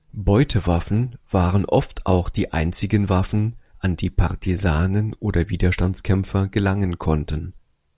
Beutewaffen waren oft auch die einzigen Waffen, an die Partisanen oder Widerstandskämpfer gelangen konnten.